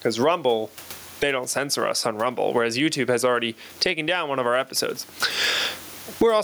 because Rumble, they don't censor us on Rumble, whereas YouTube has already taken down one of our episodes. We're